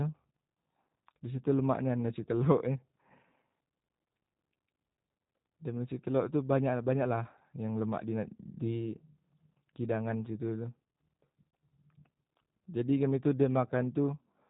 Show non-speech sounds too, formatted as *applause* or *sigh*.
disitu lemak nian nasi telok e *laughs* dem nasi telok tu banyak la banyak la yang di kidangan situ tu jadi kami tu dem makan tu